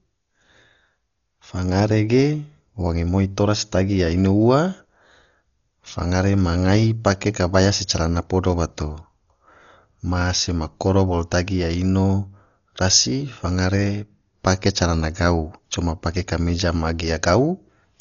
Fangare ge wange moi tora se tagi iya ino ua fangare mangai pake kabaya se calana podo bato, maha sema koro bolo tagi iya ino rasi fangare pake calana gau coma pake kameja ma gia gau